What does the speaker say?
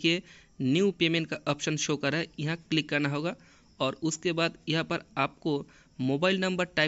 देखिए new payment का option show कर रहा है यहाँ क्लिक करना होगा और उसके बाद यहाँ पर आपको मोबाइल नंबर टाइप